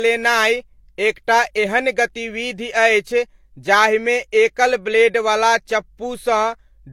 चलेनाइ एक टा एहन गतिविधि अछि जाहिमे एकल ब्लेडवला चप्पूसँ